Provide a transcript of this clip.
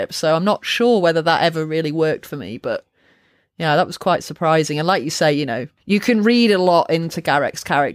So I'm not sure whether that ever really worked for me, but yeah, that was quite surprising. And like you say, you know, you can read a lot into Garak's character